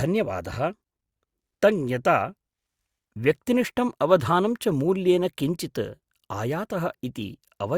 धन्यवादः। तञ्ज्ञता, व्यक्तिनिष्ठं अवधानं च मूल्येन किञ्चित् आयातः इति